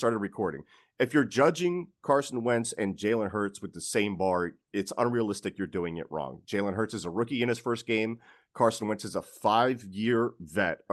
started recording. If you're judging Carson Wentz and Jalen Hurts with the same bar, it's unrealistic. You're doing it wrong. Jalen Hurts is a rookie in his first game. Carson Wentz is a five year vet